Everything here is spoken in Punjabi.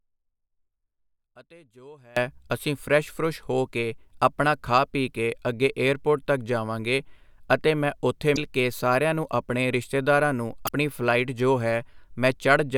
ਹੈ ਅਸੀਂ ਫਰੈਸ਼ ਫਰੁੱਸ਼ ਹੋ ਕੇ ਆਪਣਾ ਖਾ ਪੀ ਕੇ ਅੱਗੇ ਏਅਰਪੋਰਟ ਤੱਕ ਜਾਵਾਂਗੇ ਅਤੇ ਮੈਂ ਉੱਥੇ ਮਿਲ ਕੇ ਸਾਰਿਆਂ ਨੂੰ ਆਪਣੇ ਰਿਸ਼ਤੇਦਾਰਾਂ ਨੂੰ ਆਪਣੀ ਫਲਾਈਟ ਜੋ ਹੈ ਮੈਂ ਚੜ੍ਹ